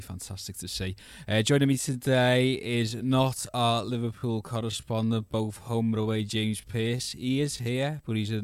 fantastic to see. Uh, joining me today is not our Liverpool correspondent, both home and away, James Pearce. He is here, but he's in